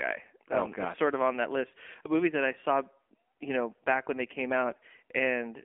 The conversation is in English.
Guy. Oh, um, oh God. Is sort of on that list of movies that I saw, you know, back when they came out, and